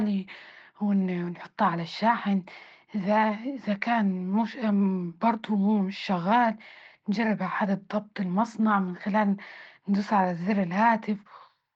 هون ونحطها على الشاحن، إذا كان مش برضه مش شغال، نجرب إعادة ضبط المصنع من خلال ندوس على زر الهاتف،